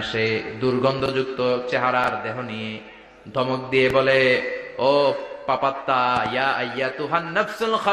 আসে দুর্গন্ধযুক্ত চেহারার দেহ নিয়ে ধমক দিয়ে বলে ও পাপাত্তা ইয়া আইয়া তুহান নফসুল